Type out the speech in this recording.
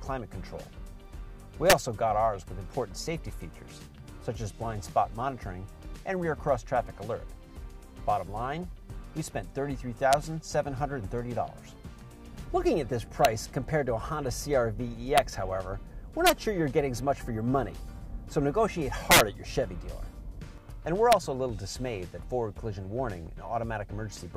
climate control. We also got ours with important safety features, such as blind spot monitoring and rear cross traffic alert. Bottom line, we spent $33,730. Looking at this price compared to a Honda CR-V EX, however, we're not sure you're getting as much for your money, so negotiate hard at your Chevy dealer. And we're also a little dismayed that forward collision warning and automatic emergency